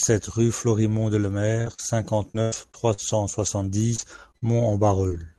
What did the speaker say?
rue Florimond Delemer, cinquante-neuf, trois cent soixante-dix, Mons-en-Barœul